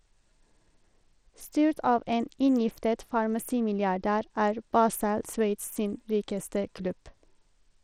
Styrt av en inngiftet farmasimilliardær er Basel Sveits sin rikeste klubb.